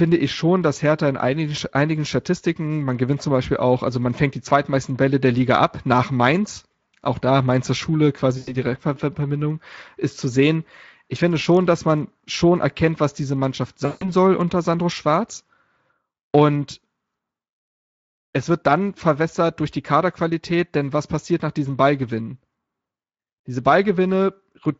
finde ich schon, dass Hertha in einigen, einigen Statistiken, man gewinnt zum Beispiel auch, also man fängt die zweitmeisten Bälle der Liga ab nach Mainz. Auch da Mainzer Schule, quasi Direktverbindung, ist zu sehen. Ich finde schon, dass man schon erkennt, was diese Mannschaft soll unter Sandro Schwarz. Und es wird dann verwässert durch die Kaderqualität, denn was passiert nach diesen Ballgewinnen? Diese Ballgewinne